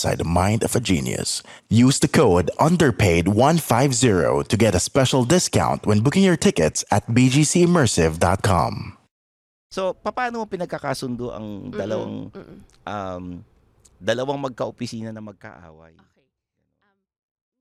the mind of a genius. Use the code UNDERPAID150 to get a special discount when booking your tickets at bgcimmersive.com. So, paano mo pinagkakasundo ang dalawang mm-hmm. um dalawang magkaopisina na magkaaway? Okay. Ganun. Um